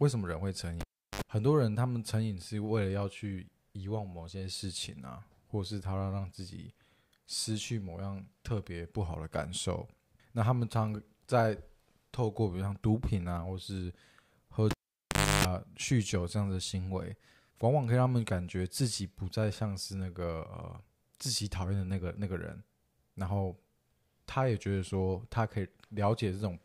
为什么人会成很多人他们成瘾是为了要去遗忘某些事情啊，或是他要让自己失去某样特别不好的感受。那他们常在透过，比如像毒品啊，或是喝啊、酗酒这样的行为，往往可以让他们感觉自己不再像是那个呃自己讨厌的那个那个人。然后他也觉得说，他可以了解这种